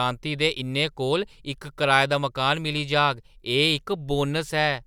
विश्रांति दे इन्ने कोल इक कराए दा मकान मिली जाग। एह् इक बोनस ऐ!